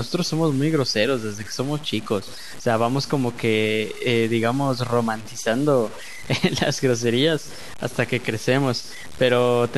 nosotros somos muy groseros desde que somos chicos. O sea, vamos como que, eh, digamos, romantizando las groserías hasta que crecemos. Pero te